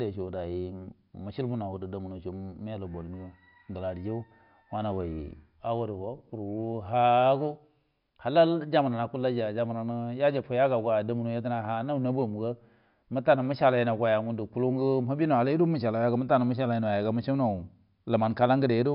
da so dai mukhu bunau geri do munau so milou boru gelarijiu wanogai agodu go kuru hago halajiban akuldaiya jibanan yajiɓu yagauga damunau yadena ha nau na bomunau ga mutananu muchai nau yaga gundu kulungu much bunau lumai kala ngelaro